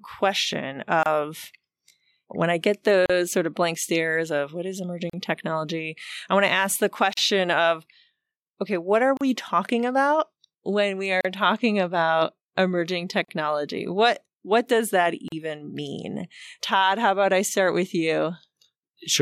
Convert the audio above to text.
question of when I get those sort of blank stares of what is emerging technology, I want to ask the question of, okay, what are we talking about when we are talking about emerging technology? What what does that even mean? Todd, how about I start with you? Sure.